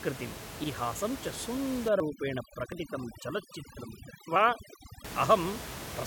इतिहासं च सुन्दररूपेण प्रकटितं चलच्चित्रं दृष्ट्वा अहं